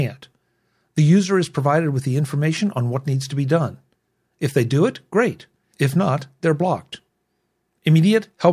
can't. The user is provided with the information on what needs to be done. If they do it, great. If not, they're blocked. Immediate,